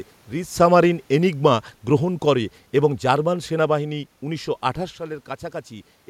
Reichsmarine Enigma গ্রহণ করে এবং জার্মান সেনাবাহিনী উনিশশো আঠাশ সালের কাছাকাছি